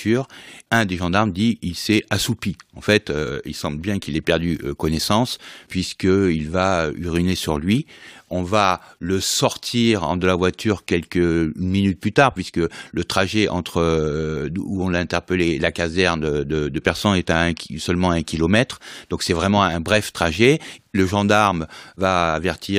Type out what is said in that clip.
voiture. Un des gendarmes dit il s'est assoupi. En fait, euh, il semble bien qu'il ait perdu euh, connaissance puisqu'il va uriner sur lui on va le sortir de la voiture quelques minutes plus tard, puisque le trajet entre euh, où on l'a interpellé la caserne de, de, Persan est à seulement un kilomètre. Donc c'est vraiment un bref trajet. Le gendarme va avertir